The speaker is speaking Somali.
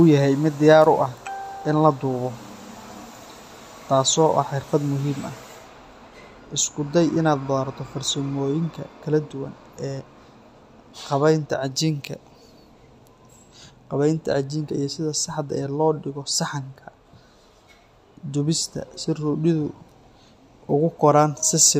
uu yahay mid diyaar u ah in la dubo, taas oo ah xirfad muhiim ah. Isku day inaad barato farsamooyinka kala duwan ee qaabaynta cajiinka iyo sida saxda ah ee loo dhigo saxanka dubista si roodhidu ugu koraan si